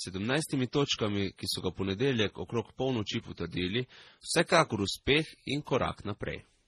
s sedemnajstimi točkami, ki so ga v ponedeljek okrog polnoči potrdili, vsekakor uspeh in korak naprej.